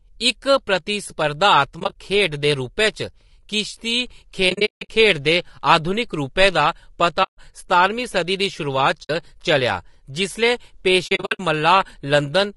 इक प्रतिस्पर्धात्मक खेढ दे रूपै च किश्ती खेने दे खेढ दे आधुनिक रूपै दा पता सतारमीं सदी दी शुरुआत च चलेआ जिसलै पेशेवर मलाह्‌‌ लंदन,